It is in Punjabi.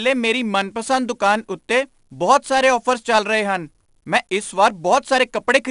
ਮੇਰੀ ਮਨਪਸੰਦ ਦੁਕਾਨ ਉੱਤੇ ਬਹੁਤ ਸਾਰੇ ਔਫਰਜ਼ ਚੱਲ ਰਹੇ ਹਨ। ਮੈਂ ਇਸ ਵਾਰ ਬਹੁਤ ਸਾਰੇ ਕੱਪੜੇ